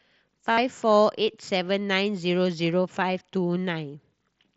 five four eight seven nine zero zero five two nine